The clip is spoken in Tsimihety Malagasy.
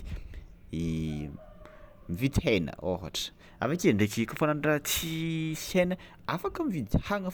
mividy hena ôhatra avy ake ndraiky kaofa hagnano tsy isaina afaka mividy hagna